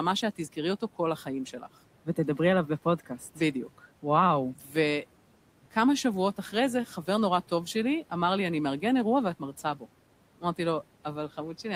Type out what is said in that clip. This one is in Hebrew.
ברמה שאת תזכרי אותו כל החיים שלך. ותדברי עליו בפודקאסט. בדיוק. וואו. וכמה שבועות אחרי זה, חבר נורא טוב שלי אמר לי, אני מארגן אירוע ואת מרצה בו. אמרתי לו, אבל חמוד שלי,